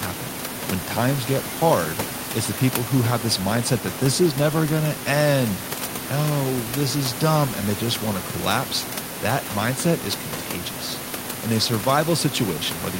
happen. When times get hard, it's the people who have this mindset that this is never going to end. Oh, this is dumb. And they just want to collapse. That mindset is contagious. In a survival situation, whether